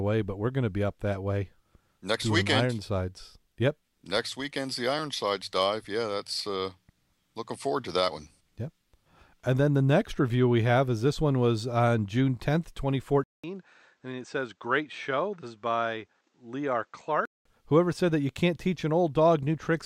away, but we're going to be up that way next weekend. Ironsides. Yep. Next weekend's the Ironsides dive. Yeah, that's uh, looking forward to that one. And then the next review we have is this one was on June 10th, 2014. And it says, Great show. This is by Lear Clark. Whoever said that you can't teach an old dog new tricks